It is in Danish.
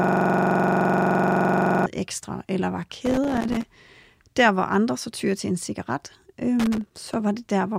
var ekstra, eller var kede af det, der hvor andre så tyrer til en cigaret, øhm, så var det der, hvor